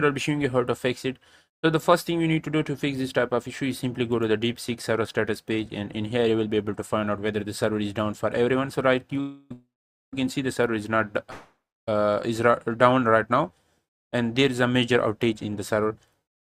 video I'll be showing you how to fix it so the first thing you need to do to fix this type of issue is simply go to the DeepSeek server status page and in here you will be able to find out whether the server is down for everyone so right you can see the server is not uh, is down right now and there is a major outage in the server